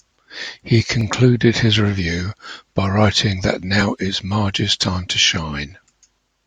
He concluded his review by writing that now it's Marge's time to shine!